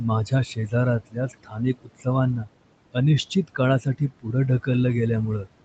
माझ्या शेजारातल्या स्थानिक उत्सवांना अनिश्चित काळासाठी पुढं ढकललं गेल्यामुळं